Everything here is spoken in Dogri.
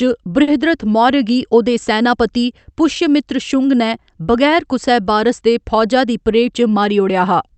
च, बृहद्रथ मौर्य गी ओह्‌‌‌दे सैनापति पुश्यमित्र शुंग ने बगैर कुसै बारस दे फौजा दी परेड च मारी ओड़ेआ हा।